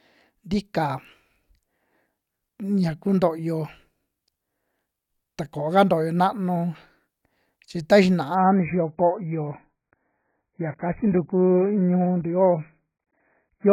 ntika ya kuu ntoyo, ta kooka ntoyo naanu chi ta xinaa nixiyo kooyo ya kachintu kuu ñu'untu yo'o, yo